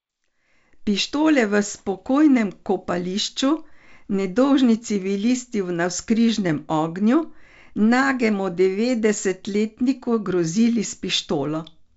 Pištole v spokojnem kopališču, nedolžni civilisti v navzkrižnem ognju, nagemu devetdesetletniku grozili s pištolo.